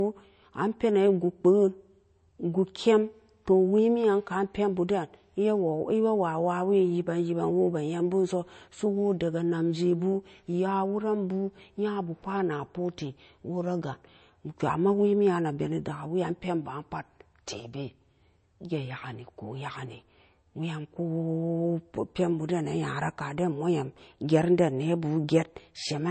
an penan e gut gut keam to wee min yan kaa pen boo den e yen waa wawen ye ben ye ben woo be yen bon so, so woo daa ga namje bo yaworen bo nya bo pat be na poo te wora ga'a toh amma wee mian a beni daka wean penba pat teebe ga'n nya ke ne koo ya kee nee wee yen koo pen boo den ne nyara ka den moyem gee rom den ne boo jet semen